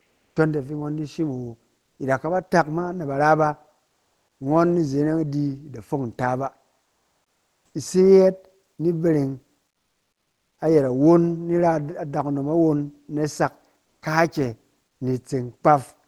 kyɔntifi nghɔn di shim awo. Ida kaba tak ma naba raba, nghɔn ni izen e yɔng idi ida fok nta ba. Ise yɛɛt ni bereng a yɛt awon ni ira adakanom awon na sak ka kyɛ ni itseng kpaff.